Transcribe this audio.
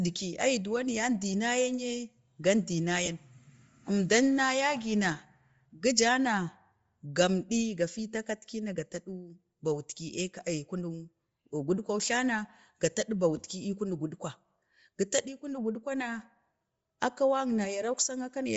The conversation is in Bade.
zidki iduwonin, yandi nayan ye gan di nayan əmdan naya gima, gi jana, gam ɗi, ga fitak katkina, ga tadi bawutki ke kan, kuwu gutkwau jtana ga tadi bawutki kunu gutkwa, gi tadi kunu gutkwana, akawata na ya raksa, akan ya